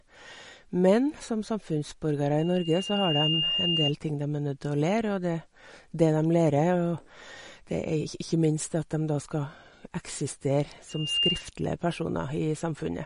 Men som samfunnsborgere i Norge så har dem en del ting dem er nødt til å lære, og det det dem lærer å det er ikj ikke minst at dem da skal eksistere som skriftlige personer i samfunnet.